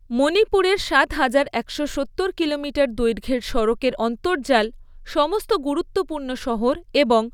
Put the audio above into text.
মণিপুরের সাত হাজার একশো সত্তর কিলোমিটার দৈর্ঘ্যের সড়কের অন্তর্জাল সমস্ত গুরুত্বপূর্ণ শহর এবং